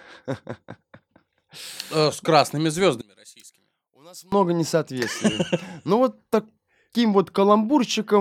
Э, с красными звездами российскими. У нас много несоответствий. Ну вот так таким вот каламбурщиком